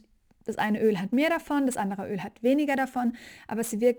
das eine Öl hat mehr davon, das andere Öl hat weniger davon, aber sie wirken